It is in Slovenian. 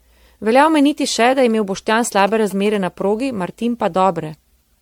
Velja omeniti še, da je imel Boštjan slabe razmere na progi, Martin pa dobre.